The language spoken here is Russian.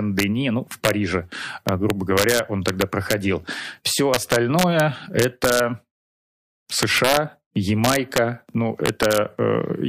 Сен-Дени, ну, в Париже, э, грубо говоря, он тогда проходил. Все остальное — это США, Ямайка, ну, это, э,